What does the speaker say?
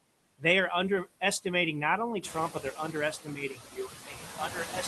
They are underestimating not only Trump, but they're underestimating you and me. They're underestimating